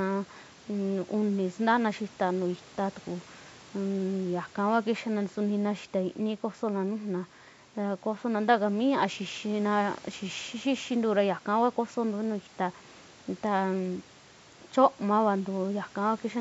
un uni sintaana xi'ita nuu ita'a tuku an yaka kua kixana, su nina xi'ita inii kosona nujuna ya kosona ntakami ña'a xixina, xi xixintu yaka kua kosontu nuju ita'a tan chiomavantu yakava kixantu